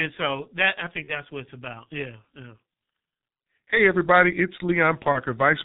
And so that I think that's what it's about. Yeah. Yeah. Hey everybody, it's Leon Parker, Vice